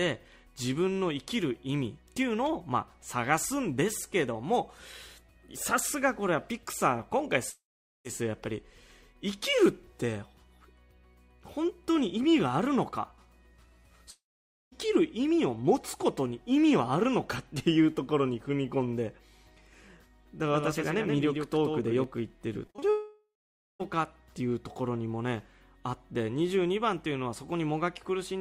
て自分の生きる意味っていうのを、まあ、探すんですけども、さすがこれはピクサー、今回すすよ、やっぱり。生きるって、本当に意味があるのか。そきる意味を持つことに意味はあるのかっていうところに踏み込んで。だから私がね、魅力トークでよく言ってる、努力かっていうところにもね、あって22番っていうのはそこにもがき苦しん